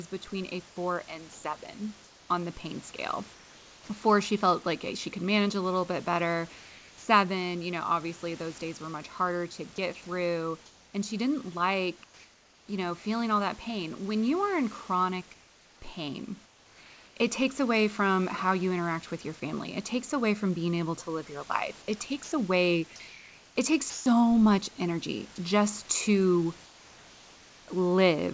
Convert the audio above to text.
between a four and seven on the pain scale. Four, she felt like eh, she could manage a little bit better. Seven, you know, obviously those days were much harder to get through. And she didn't like, you know, feeling all that pain. When you are in chronic pain, it takes away from how you interact with your family. It takes away from being able to live your life. It takes away, it takes so much energy just to live